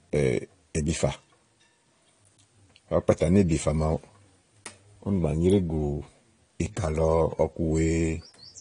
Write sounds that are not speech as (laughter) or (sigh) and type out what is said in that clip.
(hesitation) èbifà kayi bùú kpatà néèbifà màawu úni bà nyrégù ìkà lɔ nɔ̀ku wèee